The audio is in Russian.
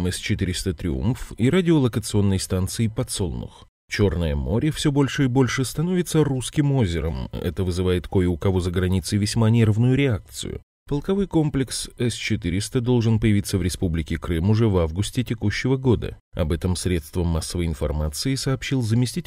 С-400 «Триумф» и радиолокационной станции «Подсолнух». Черное море все больше и больше становится русским озером. Это вызывает кое у кого за границей весьма нервную реакцию. Полковый комплекс С-400 должен появиться в Республике Крым уже в августе текущего года. Об этом средством массовой информации сообщил заместитель